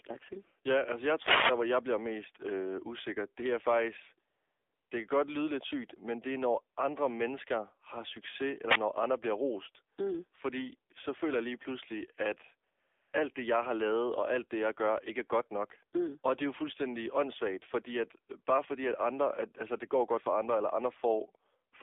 slags, ikke? Ja, altså jeg tror, der hvor jeg bliver mest øh, usikker, det er faktisk, det kan godt lyde lidt sygt, men det er, når andre mennesker har succes, eller når andre bliver rost. Mm. Fordi så føler jeg lige pludselig, at alt det, jeg har lavet, og alt det, jeg gør, ikke er godt nok. Mm. Og det er jo fuldstændig åndssvagt, fordi at, bare fordi at andre, at, altså det går godt for andre, eller andre får, får